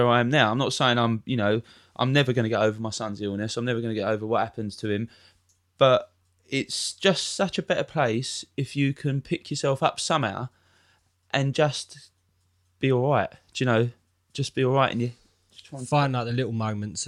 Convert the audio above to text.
where I am now. I'm not saying I'm, you know, I'm never going to get over my son's illness. I'm never going to get over what happens to him, but it's just such a better place if you can pick yourself up somehow and just be all right. Do you know? Just be all right and you find like the little moments